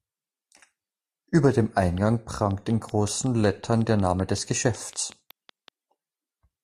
Über dem Eingang prangt in großen Lettern der Name des Geschäfts.